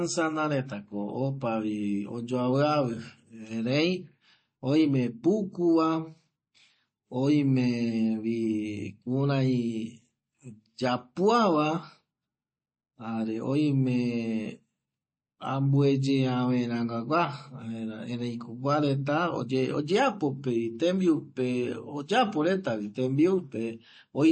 Manzana retako opavi oyoaviavi erei oime pukuva oimevi kurai yapuava jare oimevi ambueyeranga guava ereiko kuareta oyeapo oyapo reta tembiupevi